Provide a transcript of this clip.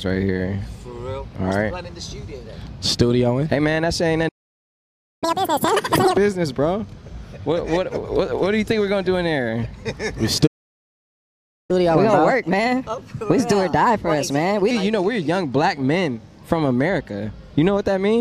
right here. For real? All right. the studio Studioing. Hey man, that shit ain't none of your business, Tim. That's none of your business, bro. What, what what what do you think we're gonna do in there? We studio. We're gonna bro. work, man. Oh, we just do or die for what us, man. We you know we're young black men from America. You know what that means?